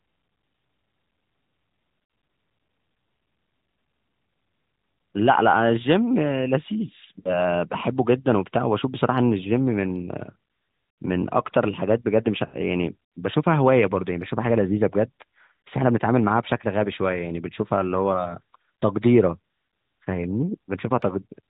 لا لا انا الجيم لذيذ ب- بحبه جدا وبتاع واشوف بصراحه ان الجيم من من اكتر الحاجات بجد مش يعني بشوفها هوايه برضه يعني بشوفها حاجه لذيذه بجد بس احنا بنتعامل معاها بشكل غبي شويه يعني بنشوفها اللي هو تقديره فاهمني بتشوفها تقد...